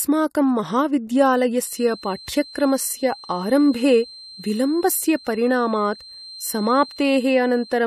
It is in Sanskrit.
अस्माकं महाविद्यालयस्य पाठ्यक्रमस्य आरम्भे विलम्बस्य परिणामात् समाप्तेः अनन्तरं